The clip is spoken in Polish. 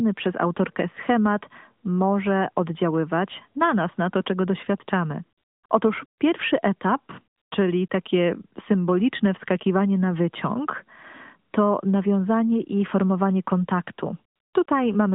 przez autorkę schemat może oddziaływać na nas, na to, czego doświadczamy. Otóż pierwszy etap, czyli takie symboliczne wskakiwanie na wyciąg, to nawiązanie i formowanie kontaktu. Tutaj mamy